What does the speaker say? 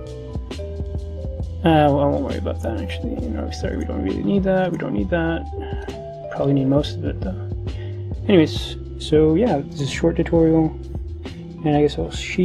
Uh, well, I won't worry about that actually. You know, sorry, we don't really need that. We don't need that. Probably need most of it though. Anyways, so yeah, this is a short tutorial, and I guess I'll see